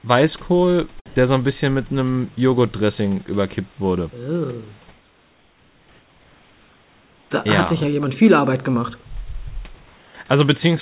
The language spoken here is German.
Weißkohl, der so ein bisschen mit einem Joghurtdressing überkippt wurde. Oh. Da ja. hat sich ja jemand viel Arbeit gemacht. Also beziehungsweise